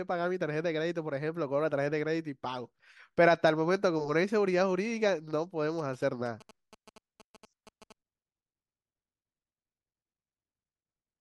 pagar mi tarjeta de crédito, por ejemplo, cobro la tarjeta de crédito y pago. Pero hasta el momento, como no hay seguridad jurídica, no podemos hacer nada.